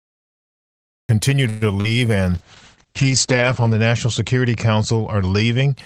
members continue leave and key staff on the National Security Council are leaving,